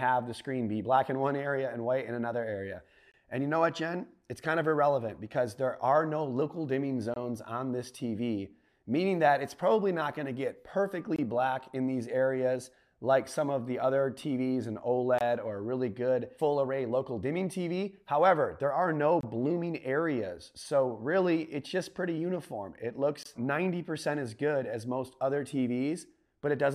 have the screen be black in one area and white in another area. And you know what, Jen? It's kind of irrelevant because there are no local dimming zones on this TV, meaning that it's probably not gonna get perfectly black in these areas like some of the other TVs, an OLED or a really good full array local dimming TV. However, there are no blooming areas. So really, it's just pretty uniform. It looks 90% as good as most other TVs, but it doesn't